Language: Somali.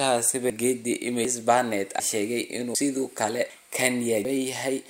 sawirka Getty Images Barnett sheegay in sidoo kale ka niyad jabsan yahay